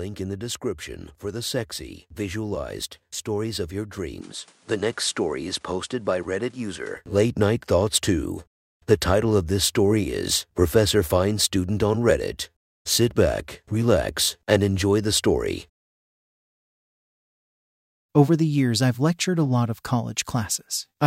link in the description for the sexy, visualized stories of your dreams. The next story is posted by Reddit user Late Night Thoughts 2. The title of this story is Professor Finds Student on Reddit. Sit back, relax, and enjoy the story. Over the years, I've lectured a lot of college classes.